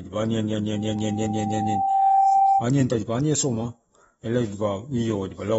Dipa ani, ani, ani, ani, ani tadipa ani asoma ela dipa io wai dipa